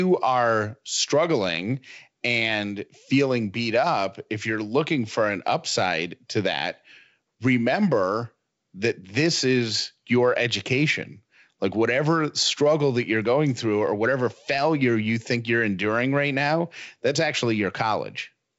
are struggling and feeling beat up, if you're looking for an upside to that, remember that this is your education. Like whatever struggle that you're going through or whatever failure you think you're enduring right now, that's actually your college.